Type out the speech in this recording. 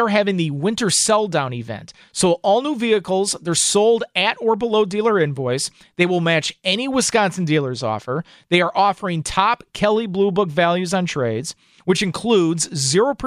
are having the winter sell down event. So all new vehicles, they're sold at or below dealer invoice. They will match any Wisconsin dealer's offer. They are offering top Kelley Blue Book values on trades, which includes 0%